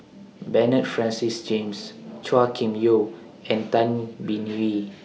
Bernard Francis James Chua Kim Yeow and Tay Bin Wee